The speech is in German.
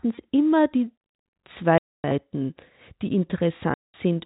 immer die zwei Seiten, die interessant sind,